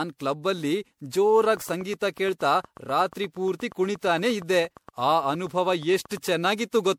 ಕ್ಲಬ್ಬಲ್ಲಿ ಜೋರಾಗ್ ಸಂಗೀತ ಕೇಳ್ತಾ ರಾತ್ರಿ ಪೂರ್ತಿ ಕುಣೀತಾನೇ ಇದ್ದೆ. ಆ ಅನುಭವ ಎಷ್ಟ್ ಚೆನ್ನಾಗಿತ್ತು